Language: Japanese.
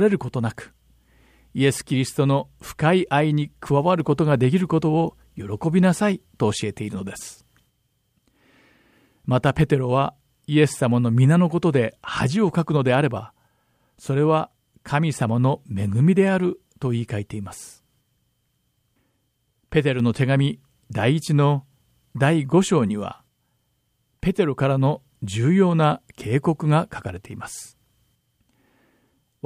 れることなくイエス・キリストの深い愛に加わることができることを喜びなさいと教えているのですまたペテロはイエス様の皆のことで恥をかくのであればそれは神様の恵みであると言い換えていますペテロの手紙第一の第5章にはペテロからの重要な警告が書かれています。